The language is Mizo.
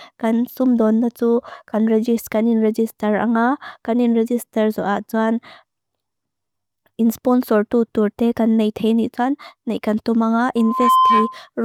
Kan súmdón na tsu, kan regis, kan in register anga. Kan in register zoa tsuan, in sponsor tu tur te kan nei tei ni tsuan, nei kan tumaga, invest tei,